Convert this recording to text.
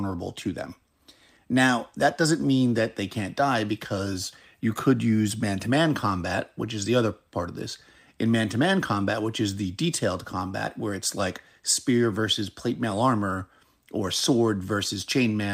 invulnerable to them. Now, that doesn't mean that they can't die because you could use man to man combat, which is the other part of this. In man to man combat, which is the detailed combat, where it's like spear versus plate mail armor, or sword versus chain